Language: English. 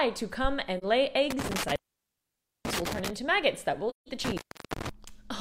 to come and lay eggs into maggots that will the